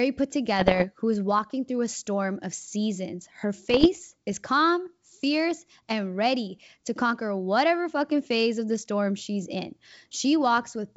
put together, who is walking through a storm of seasons. Her face is calm, fierce, and ready to conquer whatever fucking phase of the storm she's in. She walks with